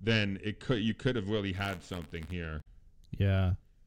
then it could you could have really had something here. Yeah.